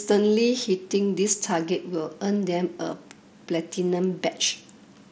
consistently hitting this target will earn them a platinum badge